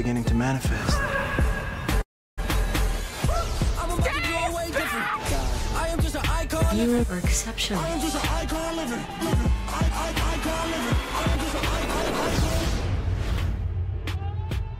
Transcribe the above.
beginning to manifest. I'm I am about to go away different. just You are exceptional.